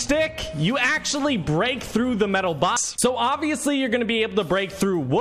you actually break through the metal box. So obviously you're gonna be able to break through